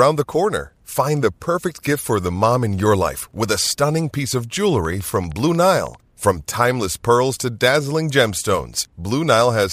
around the corner. Find the perfect gift for the mom in your life with a stunning piece of jewelry from Blue Nile. From timeless pearls to dazzling gemstones, Blue Nile has